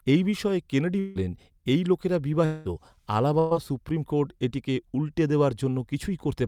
এই বিষয়ে কেনেডি বলেন, "এই লোকেরা বিবাহিত। আলাবামা সুপ্রিম কোর্ট এটিকে উল্টে দেওয়ার জন্য কিছুই করতে